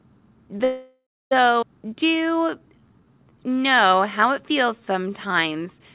though, do know how it feels sometimes